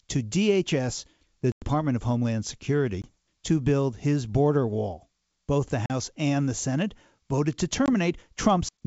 to DHS, the Department of Homeland Security, to build his border wall. Both the House and the Senate voted to terminate Trump's